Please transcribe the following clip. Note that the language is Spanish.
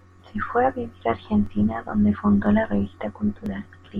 Se fue a vivir a Argentina, donde fundó la revista cultural